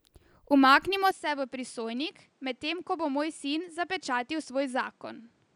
Umaknimo se v prisojnik, medtem ko bo moj sin zapečatil svoj zakon.